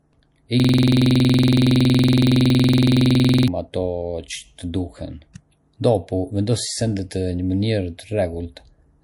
Hiq ato që të duhen. Pastaj, vendosi sendet në mënyrë të rregullt,